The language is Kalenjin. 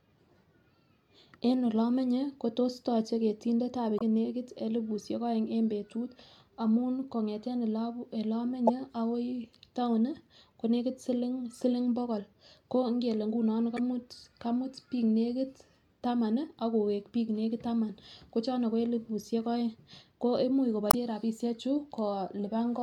En oleimenye ko tos toche ketindetab nekit elibushek oeng en betut amun kongeten oleimenye akoi town nii ko nekit siling bokol ko ngele nguno kamut bik nekit taman nii ak kowek bik nekit taman ko chono ko nekit elibushek oeng. Ko imuch koboishen rabishek chuu kolipani